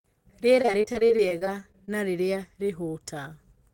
Rĩera rĩtarĩ rĩega na rĩrĩa rĩhũta